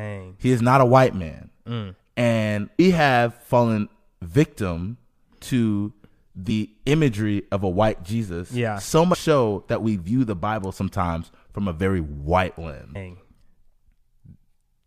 Dang. He is not a white man. Mm. And we have fallen victim to the imagery of a white Jesus. Yeah. So much so that we view the Bible sometimes from a very white lens. Dang.